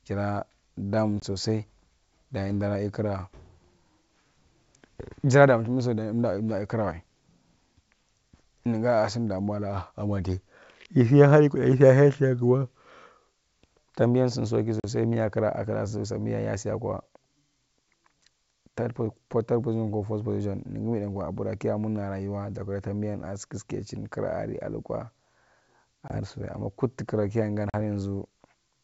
jaradamu sosai dayi emdadawi kira dayi emda emdaadawi kirama nigan a sin damuwa la’a tambian sin soki sosai miya kira kiraa so sambia’ye yasikwa tard po thar pocision ko fors pocision nigime nira kia murna rayuwa aka tambian asi kis kejin kira area ah lukwa aa suwa ama kuttu gira kiyan’gan har yanzu.